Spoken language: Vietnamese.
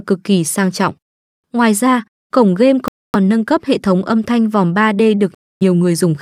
cực kỳ sang trọng. Ngoài ra, cổng game còn nâng cấp hệ thống âm thanh vòng 3D được nhiều người dùng